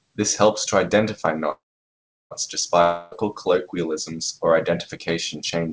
This helps to identify knots despite local colloquialisms or identification